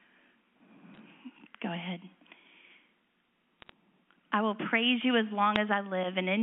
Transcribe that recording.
Go ahead. I will praise you as long as I live, and in